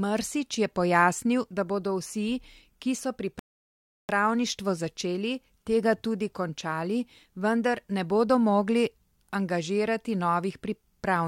Mrsić je pojasnil, da bodo vsi, ki so pripravništvo začeli, tega tudi končali, vendar ne bodo mogli angažirati novih pripravnikov.